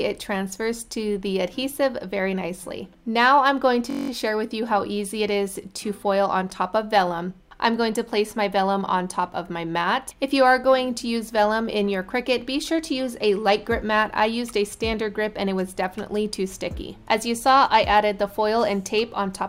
it transfers to the adhesive very nicely. Now I'm going to share with you how easy it is to foil on top of vellum. I'm going to place my vellum on top of my mat. If you are going to use vellum in your Cricut, be sure to use a light grip mat. I used a standard grip and it was definitely too sticky. As you saw, I added the foil and tape on top